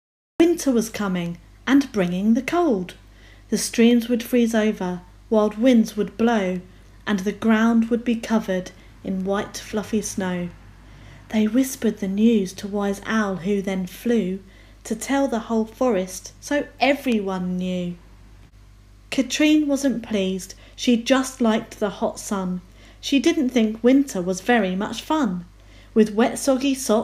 winter was coming and bringing the cold. The streams would freeze over, wild winds would blow, and the ground would be covered in white, fluffy snow. They whispered the news to Wise Owl, who then flew to tell the whole forest so everyone knew. Katrine wasn't pleased. She just liked the hot sun. She didn't think winter was very much fun. With wet soggy